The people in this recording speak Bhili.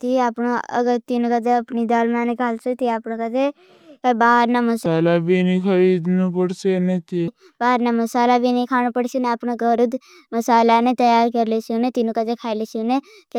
चाहे। जे दाल माने गाने चाहे। जे बाहरना मसाला भी नी खरीदने पड़सेने थे। बाहरना मसाला भी नी खाने पड़सेने। आपने गहरुद मसाला ने तैयार करलेसे ने तीनो कज़े खालेसे ने